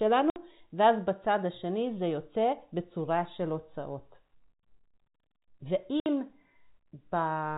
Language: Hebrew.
שלנו, ואז בצד השני זה יוצא בצורה של הוצאות. ואם